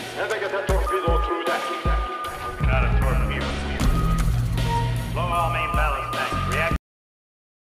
I get a torpedo through that. Got a torpedo. Blow all main ballast tanks.